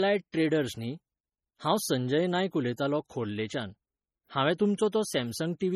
Allied Traders न्ही? हांव संजय नायक उलयतालों खोर्लेच्यान. हावें तुमचो तो सॅमसंग टीवी